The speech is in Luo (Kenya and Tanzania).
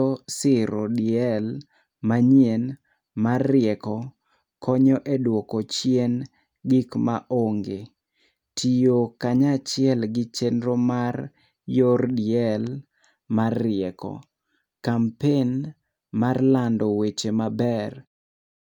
siro DL mayien mar rieko konyo e dwoko chien gik ma onge, tiyo kanya achiel gi chenro mar yor DL mar rieko, campaign mar lando weche maber mar